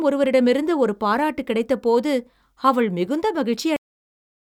ஒருவரிடமிருந்து ஒரு பாராட்டு கிடைத்தபோது அவள் மிகுந்த மகிழ்ச்சி